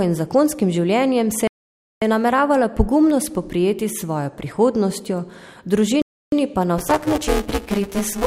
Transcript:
in zakonskim življenjem se je nameravala pogumno spoprijeti s svojo prihodnostjo, družini pa na vsak način prikriti